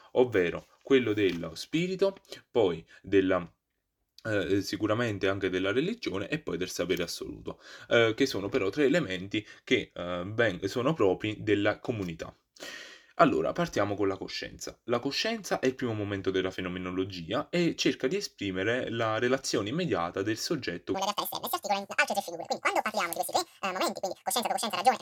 ovvero quello dello spirito, poi della eh, eh, sicuramente anche della religione e poi del sapere assoluto, eh, che sono però tre elementi che eh, ben, sono propri della comunità. Allora, partiamo con la coscienza. La coscienza è il primo momento della fenomenologia e cerca di esprimere la relazione immediata del soggetto con la realtà esterna e si articola in altre tre figure. Quindi, quando parliamo di questi tre, eh, momenti, quindi coscienza, autocoscienza, ragione e